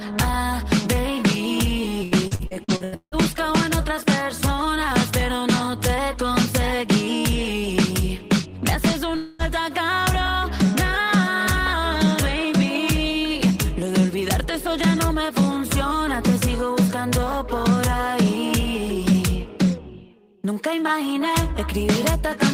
te he en otras personas, pero no te conseguí. Me haces una falta cabrona, baby. Lo de olvidarte, eso ya no me funciona. Te sigo buscando por ahí. Nunca imaginé escribir esta